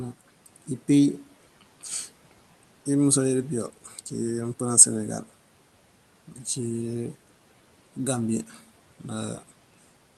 mak, ipeyí yí mëmosalir pëyá ţí mëmpënan senegal ací gambi ná